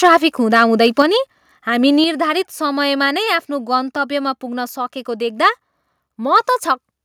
traffic हुँदाहुँदै पनि हामी निर्धारित समयमा नै आफ्नो गन्तव्यमा पुग्न सकेको देख्दा म त छक्क